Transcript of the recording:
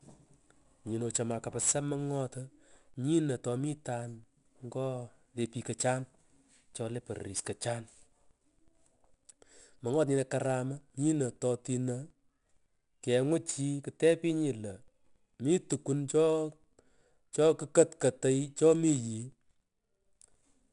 nyinochoman kapisa mongot nyino tomitan ngo lee pikochari chole pororis kochari mmh mongot nyino karam nyino totino kengun chi ktepunyi lo mi tukun cho chokukotkotoy chomi yii